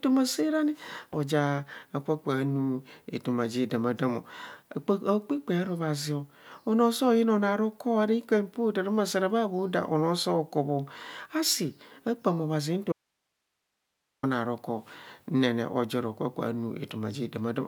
etoma saa rani oja akakubho anu etoma je damadam, akpaakpaa ara abhazzio anoo soyina onoo aroker ara ika mpoo taaro. masa ra bha bho daa. anoo soo kobho asi akpaam anhazi nto anoo arokor. nene ojo ri akakuanu etoma je damadaamo